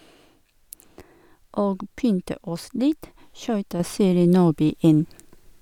- Og pynte oss litt, skyter Siri Nordby inn.